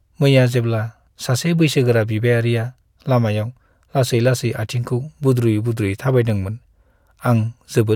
मैया जेब्ला सासे बैसोगोरा बिबायारिया लामायाव लासै-लासै आथिंखौ बुद्रुयै-बुद्रुयै थाबायदोंमोन आं जोबोद